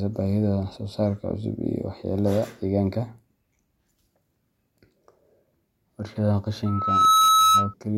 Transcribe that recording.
baahida wax-soo-saar cusub iyo waxyeellada deegaanka. Warshadaha qashinka ma aha oo keliya